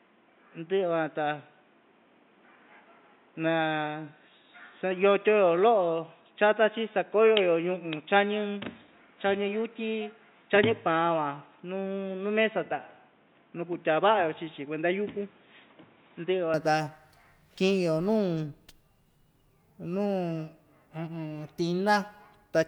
ndɨꞌɨ van ta naa sayotyon yo loꞌo chata‑chi sakoyo‑yo ñuꞌun chañɨ chañi yutyi chañɨ paan van nuu nuu mesa ta nukutyavaꞌa‑yo chii‑chi kuenda yukun ndɨꞌɨ van ta kɨꞌɨ‑yo nuu nuu tina ta